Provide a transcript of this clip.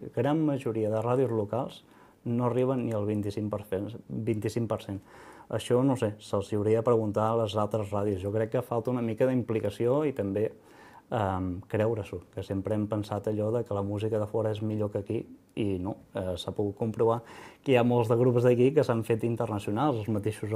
gran majoria de ràdios locals no arriben ni al 25%. 25%. Això, no sé, se'ls hauria de preguntar a les altres ràdios. Jo crec que falta una mica d'implicació i també um, creure-s'ho, que sempre hem pensat allò de que la música de fora és millor que aquí, i no, eh, s'ha pogut comprovar que hi ha molts de grups d'aquí que s'han fet internacionals, els mateixos